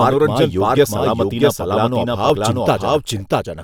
મનોરંજન પાર્કમાં યોગ્ય સલામતીના પગલાંનો અભાવ ચિંતાજનક છે.